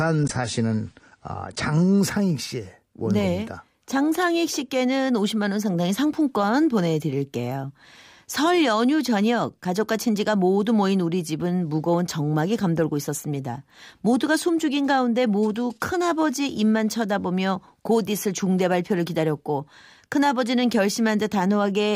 사시는 아, 장상익 씨의 원고입니다. 네. 장상익 씨께는 50만 원 상당의 상품권 보내 드릴게요. 설 연휴 저녁 가족과 친지가 모두 모인 우리 집은 무거운 정막이 감돌고 있었습니다. 모두가 숨죽인 가운데 모두 큰아버지 입만 쳐다보며 곧 있을 중대 발표를 기다렸고 큰아버지는 결심한 듯 단호하게